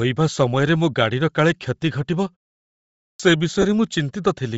ଧୋଇବା ସମୟରେ ମୋ ଗାଡ଼ିର କାଳେ କ୍ଷତି ଘଟିବ, ସେ ବିଷୟରେ ମୁଁ ଚିନ୍ତିତ ଥିଲି।